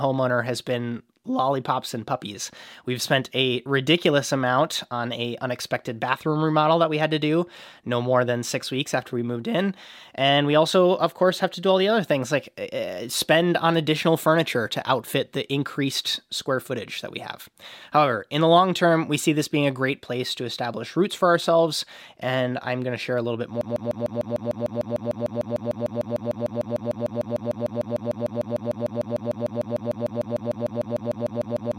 homeowner has been lollipops and puppies. We've spent a ridiculous amount on a unexpected bathroom remodel that we had to do no more than 6 weeks after we moved in, and we also of course have to do all the other things like uh, spend on additional furniture to outfit the increased square footage that we have. However, in the long term, we see this being a great place to establish roots for ourselves, and I'm going to share a little bit more